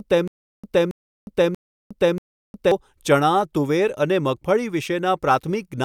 ચણા, તુવેર અને મગફળી વિશેના પ્રાથણિક